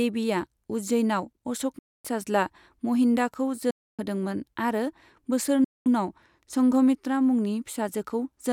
देबिआ उज्जैनाव अशकनि फिसाज्ला महिन्दाखौ जोनोम होदोंमोन आरो बोसोरनै उनाव संघमित्रा मुंनि फिसाजोखौ